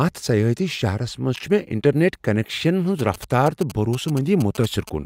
اتھ سیاحتی شہرس منٛز چھےٚ مےٚ انٹرنیٹ کنیکشنن ہنٛز رفتار تہٕ بھروسہٕ منٛدی متاثر کن۔